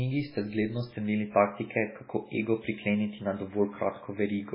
knjigi ste zgledno strnili taktike, kako ego prikleniti na dovolj kratko verigo.